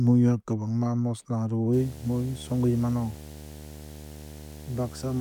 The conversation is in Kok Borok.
Mui o kwbangma mosola riwui mui songwui mano. Baksa